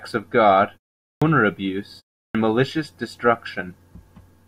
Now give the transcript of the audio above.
of God", owner abuse, and malicious destruction.